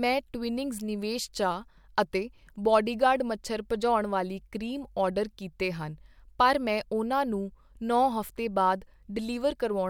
ਮੈਂ ਤਵਿੰਨ੍ਹਈਂਗਸ ਨਿਵੇਸ਼ ਚਾਹ ਅਤੇ ਬਾਡੀਗਾਰਡ ਮੱਛਰ ਭਜਾਉਣ ਵਾਲੀ ਕਰੀਮ ਆਰਡਰ ਕੀਤੇ ਹਨ ਪਰ ਮੈਂ ਉਹਨਾਂ ਨੂੰ ਨੌਂ ਹਫ਼ਤਾ ਬਾਅਦ ਡਿਲੀਵਰ ਕਰਵਾਉਣਾ